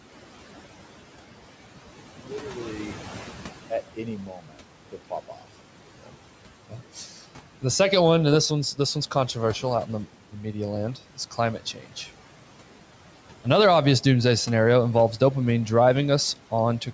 You know, we, so we it, own the world. It's like it literally at any moment could pop off. Yeah, yeah. The second one, and this one's this one's controversial out in the, the media land, is climate change. Another obvious doomsday scenario involves dopamine driving us on to